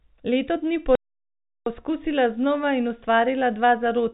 Leto dni poskusila znova in ustvarila dva zarodka.